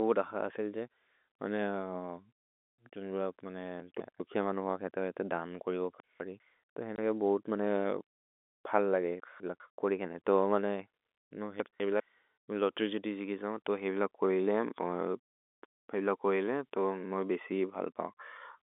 बोगु दख असेल् जे, जुन्बे लक् मने तुखिय मनु वक् एतो एतो दन् कुरिब परेम्। तो हेनक् बोगुत् मने फल् लगे हेव्लक् कोरि केने। तो मने, नो हेव्लक्, लोत्तेर्य् जिति जिकिसम्, तो हेव्लक् कोरिले, हेव्लक् कोरिले तो मोइ बेसि भल् पओ।